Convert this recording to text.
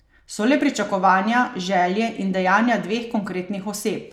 So le pričakovanja, želje in dejanja dveh konkretnih oseb.